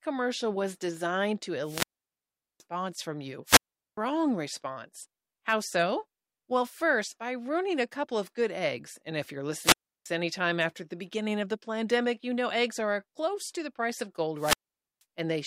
commercial was designed to response from you, strong response. How so? Well, first, by ruining a couple of good eggs. And if you're listening anytime after the beginning of the pandemic, you know eggs are close to the price of gold and they